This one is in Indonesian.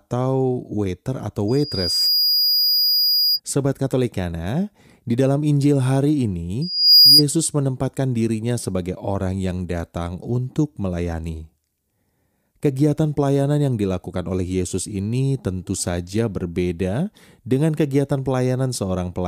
atau waiter atau waitress. Sobat Katolikana, di dalam Injil hari ini, Yesus menempatkan dirinya sebagai orang yang datang untuk melayani. Kegiatan pelayanan yang dilakukan oleh Yesus ini tentu saja berbeda dengan kegiatan pelayanan seorang